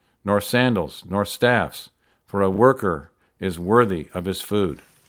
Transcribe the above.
nor sandals, nor staffs, for a worker is worthy of his food.